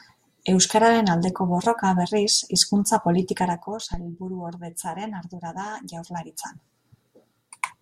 Euskararen aldeko borroka, berriz, Hizkuntza Politikarako Sailburuordetzaren ardura da Jaurlaritzan.